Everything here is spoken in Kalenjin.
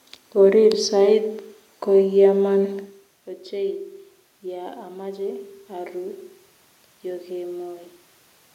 Korir sait koiaman ochei ya amache aruu yokemoi